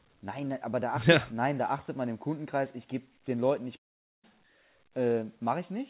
Nein, aber da achtet, ja. nein, da achtet man im Kundenkreis. Ich gebe den Leuten nicht Äh, Mache ich